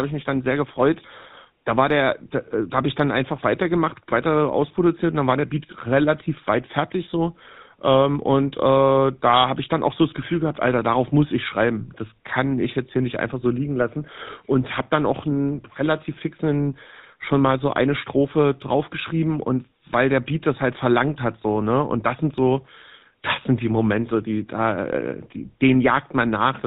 habe ich mich dann sehr gefreut, da war der, da, äh, da habe ich dann einfach weitergemacht, weiter ausproduziert und dann war der Beat relativ weit fertig so. Ähm, und äh, da habe ich dann auch so das Gefühl gehabt, Alter, darauf muss ich schreiben. Das kann ich jetzt hier nicht einfach so liegen lassen. Und habe dann auch einen relativ fixen, schon mal so eine Strophe draufgeschrieben und weil der Beat das halt verlangt hat so, ne? Und das sind so, das sind die Momente, die da, äh, die, den jagt man nach. Das